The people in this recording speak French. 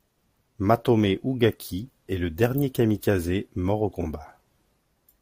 Matome Ugaki est le dernier kamikaze mort au combat.